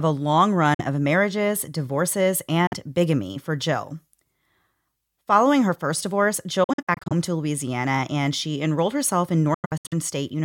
a long run of marriages, divorces, and bigamy for Jill. Following her first divorce, Jill went back home to Louisiana and she enrolled herself in Northwestern State